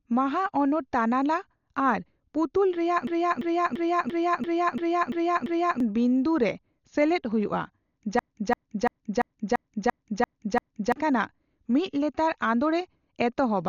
ᱢᱟᱦᱟᱚᱱᱚᱨ ᱛᱟᱱᱟᱞᱟ ᱟᱨ ᱯᱩᱛᱩᱞ ᱨᱮᱭᱟᱜ ᱵᱤᱱᱫᱩ ᱨᱮ ᱥᱮᱞᱮᱫ ᱦᱩᱭᱩᱜᱼᱟ, ᱞᱮᱠᱟᱱᱟᱜ ᱢᱤᱫᱞᱮᱛᱟᱲ ᱟᱸᱫᱳᱲ ᱮ ᱮᱛᱚᱦᱚᱵᱼᱟ